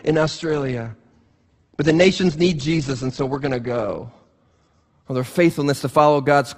in Australia. But the nations need Jesus, and so we're going to go. Well, their faithfulness to follow God's